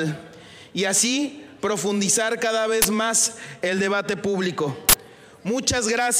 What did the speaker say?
Y así profundizar cada vez más el debate público. Muchas gracias